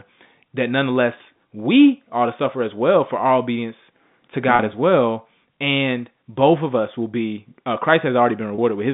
that nonetheless we ought to suffer as well for our obedience to God mm-hmm. as well. And both of us will be, uh, Christ has already been rewarded with his